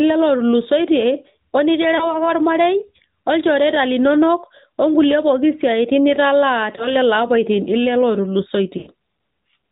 ile otulusoitie oniterewaka ormarei ,olchoreta linonok , onkulie siatin pookin nitalaa lelo apaitin ile otulusoitie.